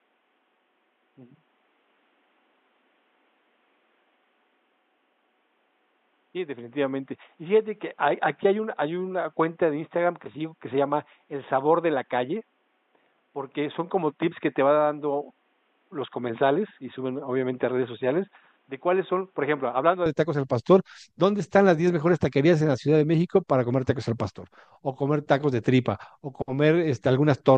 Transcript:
ujú. Sí, definitivamente. Y fíjate que hay- aquí hay, un, hay una cuenta de Instagram que sigo que se llama El Sabor de la Calle, porque son como tips que te va dando los comensales y suben obviamente a redes sociales de cuáles son, por ejemplo, hablando de tacos al pastor, ¿dónde están las 10 mejores taquerías en la Ciudad de México para comer tacos al pastor? O comer tacos de tripa, o comer este, algunas